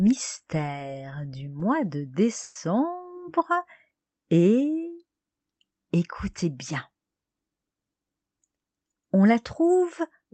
mystère du mois de décembre est écoutez bien. On la trouve